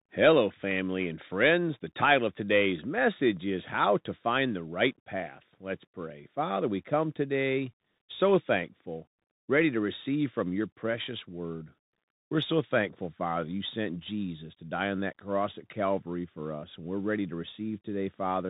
Hello, family and friends. The title of today's message is How to Find the Right Path. Let's pray. Father, we come today so thankful, ready to receive from your precious word. We're so thankful, Father, you sent Jesus to die on that cross at Calvary for us, and we're ready to receive today, Father,